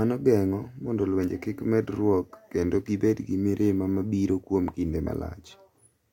Mano geng’o mondo lwenje kik medruok kendo gibed gi mirima ma biro kuom kinde malach .